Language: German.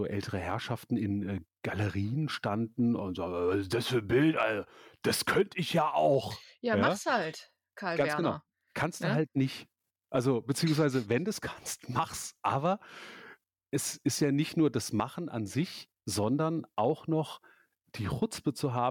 ältere Herrschaften in äh, Galerien standen und so, was äh, ist das für ein Bild, Alter? Äh, das könnte ich ja auch. Ja, ja? mach's halt, Karl Ganz genau. Werner. Genau. Kannst ja? Ne? du halt nicht. Also, beziehungsweise, wenn du es kannst, mach's. Aber es ist ja nicht nur das Machen an sich, sondern auch noch die Rutzpe zu haben,